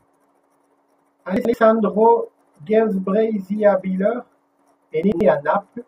Alessandro Ghebreigziabiher est né à Naples